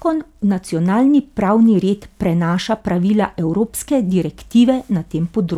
v nacionalni pravni red prenaša pravila evropske direktive na tem